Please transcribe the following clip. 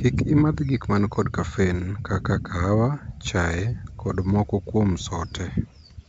Kik imadh gik man kod 'caffeine' kaka kaawa, chae, kod moko kuom sote.